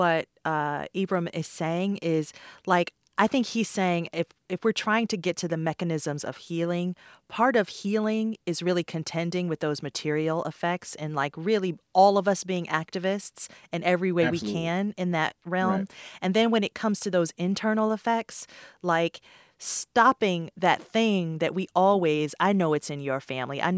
what uh, Ibram is saying is like I think he's saying if, if we're trying to get to the mechanisms of healing, part of healing is really contending with those material effects and like really all of us being activists in every way Absolutely. we can in that realm. Right. And then when it comes to those internal effects, like stopping that thing that we always, I know it's in your family, I know